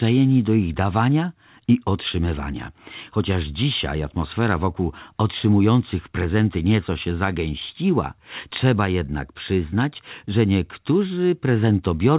przyzwyczajeni do ich dawania i otrzymywania. Chociaż dzisiaj atmosfera wokół otrzymujących prezenty nieco się zagęściła, trzeba jednak przyznać, że niektórzy prezentobiorcy